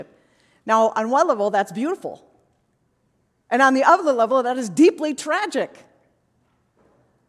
Now, on one level, that's beautiful. And on the other level, that is deeply tragic.